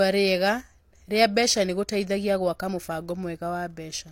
rĩega rĩa mbeca nĩ gũteithagia gwaka mũbango mwega wa mbeca.